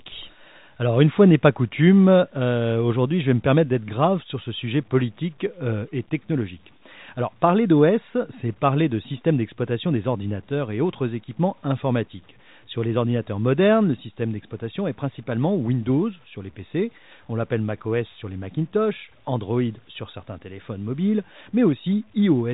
alors, une fois n'est pas coutume, euh, aujourd'hui, je vais me permettre d'être grave sur ce sujet politique euh, et technologique. Alors, parler d'OS, c'est parler de système d'exploitation des ordinateurs et autres équipements informatiques. Sur les ordinateurs modernes, le système d'exploitation est principalement Windows sur les PC, on l'appelle macOS sur les Macintosh, Android sur certains téléphones mobiles, mais aussi iOS